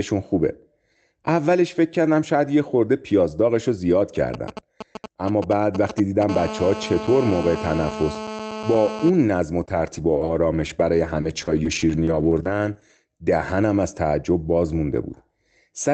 خوبه اولش فکر کردم شاید یه خورده پیازداغش رو زیاد کردن اما بعد وقتی دیدم بچه ها چطور موقع تنفس با اون نظم و ترتیب و آرامش برای همه چای و شیرنی آوردن دهنم از تعجب باز مونده بود سر